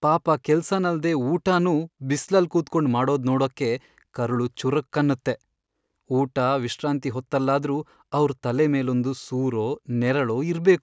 ಪಾಪ ಕೆಲ್ಸನಲ್ದೇ ಊಟನೂ ಬಿಸ್ಲಲ್ ಕೂತ್ಕೊಂಡ್ ಮಾಡೋದ್ನೋಡಕ್ಕೆ ಕರುಳು ಚುರುಕ್ ಅನ್ನತ್ತೆ. ಊಟ, ವಿಶ್ರಾಂತಿ ಹೊತ್ತಲ್ಲಾದ್ರೂ ಅವ್ರ್ ತಲೆ ಮೇಲೊಂದ್ ಸೂರೋ, ನೆರಳೋ ಇರ್ಬೇಕು.